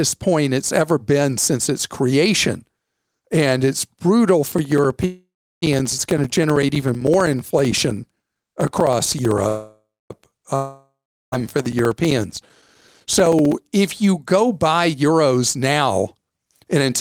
point it's ever been since its creation and it's brutal for Europeans. It's going to generate even more inflation across Europe. Uh, time for the Europeans. So if you go buy euros now in